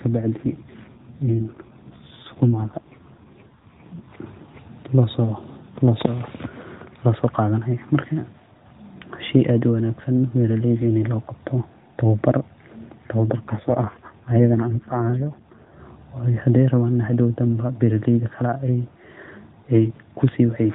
kabacdi ukumaga loosoqadhanaya ,arka shey aad uwanaagsan beeraleyda in looqabto towbar towbarkaas oo ah iyagana anfacaayo hade rawaan in hadow danbo beri gedhi kala ey kusiiwacyi